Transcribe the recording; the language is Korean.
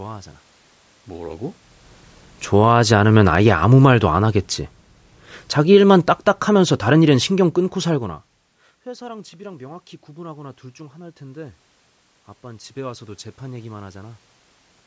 좋아하잖아. 뭐라고? 좋아하지 않으면 아예 아무 말도 안 하겠지. 자기 일만 딱딱하면서 다른 일엔 신경 끊고 살거나 회사랑 집이랑 명확히 구분하거나 둘 중 하나일 텐데 아빤 집에 와서도 재판 얘기만 하잖아.